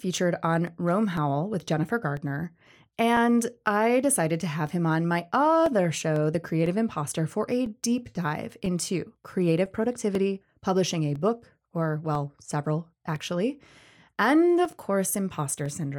featured on Rome Howl with Jennifer Gardner. And I decided to have him on my other show, The Creative Imposter, for a deep dive into creative productivity, publishing a book, or, well, several actually, and of course, imposter syndrome.